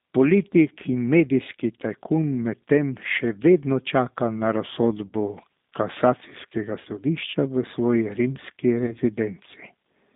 Politik in medijski tajkun medtem še vedno čaka na razsodbo kasacijskega sodišča v svoji rimski rezidenci.